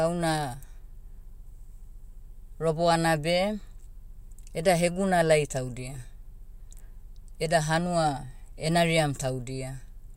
gauna, roboana beh, eda hegunalai taudia. Eda hanua, enariam taudia.